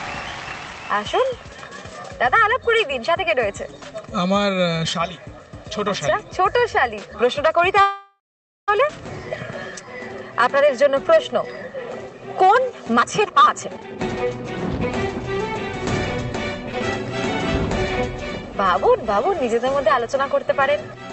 আসুন দাদা আলাপ করি দিন সাথে কে রয়েছে আমার শালি ছোট আচ্ছা, শালি ছোট শালি প্রশ্নটা করি তাহলে আপনাদের জন্য প্রশ্ন কোন মাছের পা আছে ভাবুন ভাবুন নিজেদের মধ্যে আলোচনা করতে পারেন